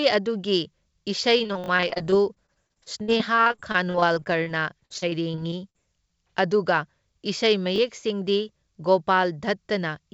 ꯑꯗꯨꯒꯤ ꯏꯁꯩ ꯅꯣꯡꯃꯥꯏ ꯑꯗꯨ ꯁ꯭ꯅꯦꯍꯥ ꯈꯥꯟꯋꯥꯜꯀꯔꯅ ꯁꯩꯔꯥꯡꯢ ꯑꯗꯨꯒ ꯏꯁꯩ ꯃꯌꯦꯛꯁꯤꯡꯗꯤ ꯒꯣꯄꯥꯜ ꯗꯠꯇꯅ